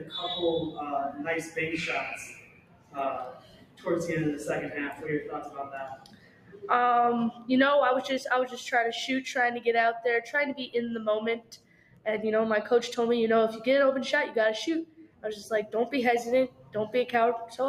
a couple uh, nice bang shots uh, towards the end of the second half. What are your thoughts about that? Um, you know, I was just I was just trying to shoot, trying to get out there, trying to be in the moment. And you know, my coach told me, you know, if you get an open shot, you gotta shoot. I was just like, don't be hesitant, don't be a coward. So